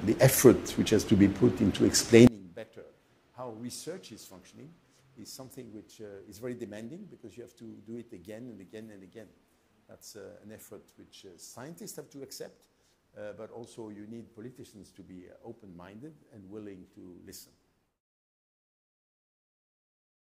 the effort which has to be put into explaining better how research is functioning is something which uh, is very demanding because you have to do it again and again and again. That's uh, an effort which uh, scientists have to accept, uh, but also you need politicians to be open minded and willing to listen.